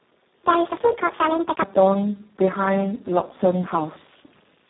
there is a food court selling Tekkadon behind Lawson's house